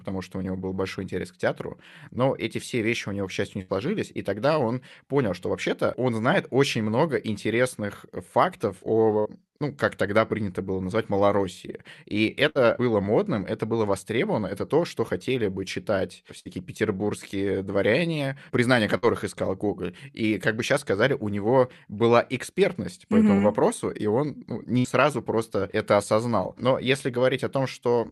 потому что у него был большой интерес к театру. Но эти все вещи у него, к счастью, не сложились, и тогда он понял, что вообще-то он знает очень много интересных фактов о ну, как тогда принято было называть, Малороссии. И это было модным, это было востребовано, это то, что хотели бы читать всякие петербургские дворяне, признание которых искал Гоголь. И, как бы сейчас сказали, у него была экспертность по mm-hmm. этому вопросу, и он ну, не сразу просто это осознал. Но если говорить о том, что